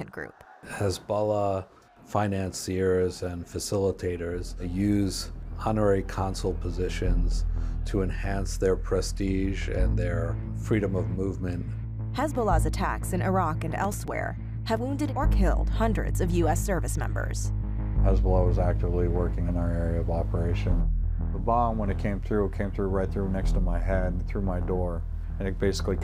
group. Hezbollah financiers and facilitators use honorary consul positions to enhance their prestige and their freedom of movement. Hezbollah's attacks in Iraq and elsewhere have wounded or killed hundreds of U.S. service members. Hezbollah was actively working in our area of operation. The bomb, when it came through, it came through right through next to my head, through my door, and it basically